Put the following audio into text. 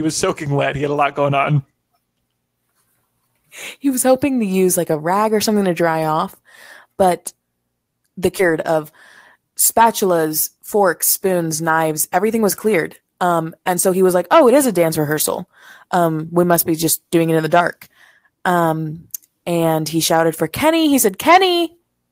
was soaking wet. He had a lot going on. He was hoping to use like a rag or something to dry off, but the kitchen cleared of spatulas, forks, spoons, knives. Everything was cleared. Um, and so he was like, "Oh, it is a dance rehearsal. Um, we must be just doing it in the dark." Um, and he shouted for Kenny. He said, "Kenny,"